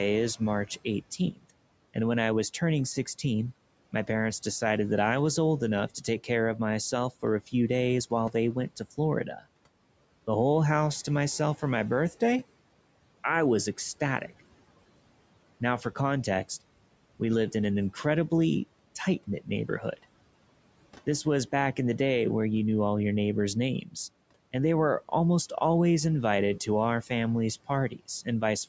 is March 18th, and when I was turning 16, my parents decided that I was old enough to take care of myself for a few days while they went to Florida. The whole house to myself for my birthday? I was ecstatic. Now, for context, we lived in an incredibly tight knit neighborhood. This was back in the day where you knew all your neighbors' names, and they were almost always invited to our family's parties and vice